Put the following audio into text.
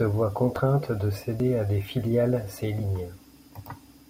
voit contrainte de céder à des filiales ces lignes.